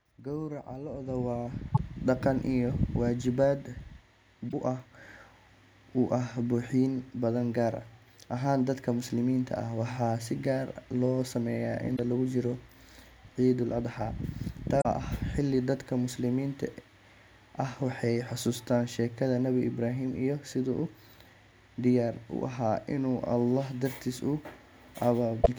Gowraca lo’da waa dhaqan iyo waajibaad oo muhiim u ah bulshooyin badan gaar ahaan dadka Muslimiinta ah. Waxaa si gaar ah loo sameeyaa lagu jiro ciidda Eid al-Adha, ah xilli dadka Muslimiinta ah ay xasuustaan sheekada Nabi Ibraahim iyo siduu u diyaar u ahaa inuu Allaah dartiis u allabariyo